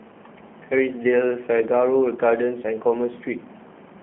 Kerrisdale Figaro Gardens and Commerce Street